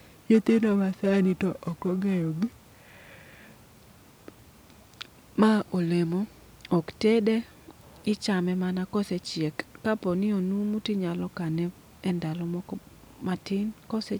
nyithindo masani to ok ong'eyogi. Ma olemo ok tede, ichame mana kosechiek kapo ni onumu to inyalo kane endalo moko matin ka